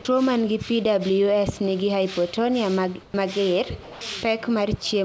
jotuo mangi PWS nigi hypotonia mager, pek mar chiemo